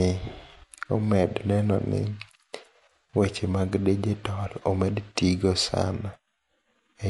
obed nenoni weche mag digital omed ti go sana e